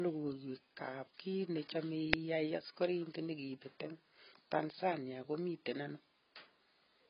logoiwek kap kit nechome iyai:Asikoridet nekibet eng Tanzania komiten ano?